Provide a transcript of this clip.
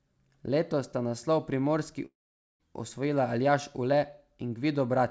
Letos sta naslov Primorski osvojila Aljaž Ule in Gvido